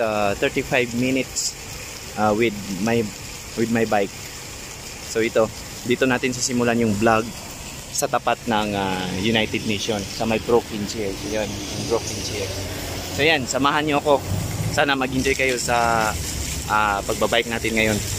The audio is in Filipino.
uh, 35 minutes uh, with my with my bike. So ito, dito natin sisimulan yung vlog sa tapat ng uh, United Nations sa may Brooklyn Chair. So yun, Chair. So yan, samahan niyo ako. Sana mag-enjoy kayo sa uh, pagbabike natin ngayon.